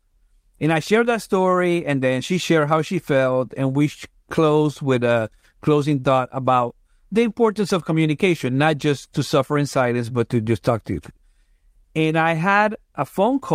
And I shared that story and then she shared how she felt and we closed with a closing thought about the importance of communication, not just to suffer in silence, but to just talk to you. And I had a phone